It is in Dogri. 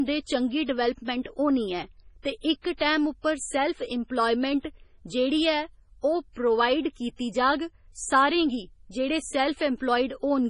होंदे चंगी डिवैल्पमैंट होनी ऐ ते इक टैम उप्पर सैल्फ इंप्लायमेंट जेह्ड़ी ऐ ओह् प्रोवाइड कीती जाह्ग सारें गी जेह्ड़े सैल्फ इंप्लायड होङन।